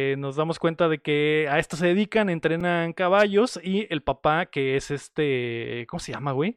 nos damos cuenta de que a esto se dedican, entrenan caballos y el papá que es este, ¿cómo se llama, güey?